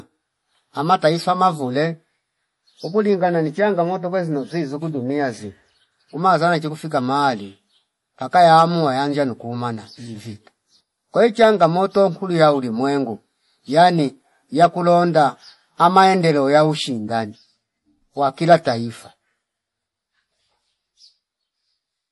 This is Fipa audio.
amatisa mavule ukulingana ni changamoto kwezino mzizu kudunia zi umazana ichi kufika mali paka yaamua yanjia nukumana mzivita kwa hio ichangamoto nkulia ulimwengu yani yakulonda ama endeleo yaushindani wakila taifa